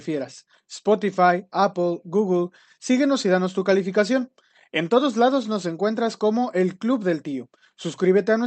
prefieras, Spotify, Apple, Google. Síguenos y danos tu calificación. En todos lados nos encuentras como el Club del Tío. Suscríbete a